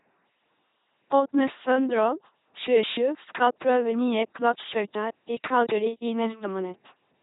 Ådne Søndrål (27) skal prøve nye klappskøyter i Calgary i neste måned.